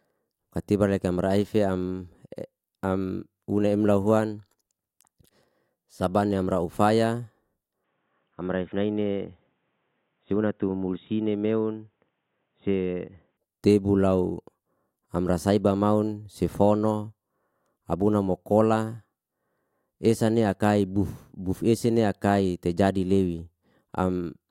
laife am une emlau huan saban'i raum faya am raif naine siwuna tu mulsi ne meun se tebu lau amra saiba maun sifono abuna mokola esa ni akai buf, buf ese ne akai te jadi lewi am